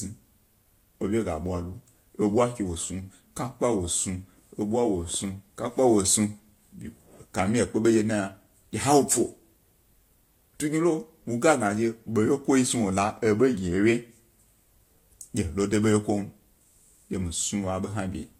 zni, ewye ga ḃwa lo, eḃwa wo snu, ka kpe wo snu, eḃwa wo snu, ka kpa wo snu. Ka mi he kpe ḃodye dna yna ndye ha wop o. Tugnilo wo ga gna dye ḃayeko snu wo la ḃe gi ewye dye hna lo de eḃe gwye kom dye mi snu aḃo hna ḃe.